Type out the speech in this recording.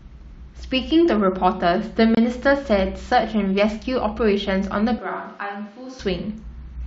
speaking to reporters the Minister said search and rescue operations on the ground are in full swing